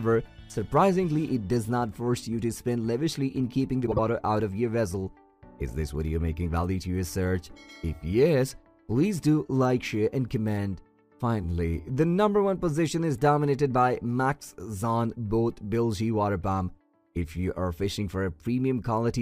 surprisingly, it does not force you to spend lavishly in keeping the water out of your vessel. Is this video making value to your search? If yes, Please do like, share and comment. Finally, the number one position is dominated by Max Zahn Boat Bilge Water Pump. If you are fishing for a premium quality